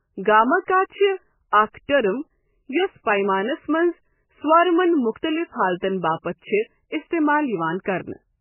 گاماکا چھِ اکھ ٹرٕم یوٚس پیمانَس منٛز سوارمَن مختلف حالتَن باپتھ چھِ استعمال یِوان کرنہٕ۔